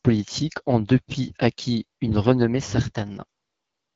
politiques ont depuis acquis une renommée certaine.